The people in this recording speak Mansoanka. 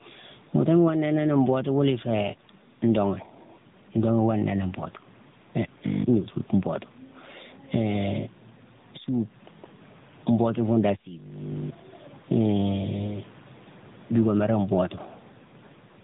Gnootone iwa nanani mbootu wuna iféé; ndooghone. Ndooghone iwa nanin mbootu mbootu. suuck, mbootu, fune dan siiti, duckamérama mbootu.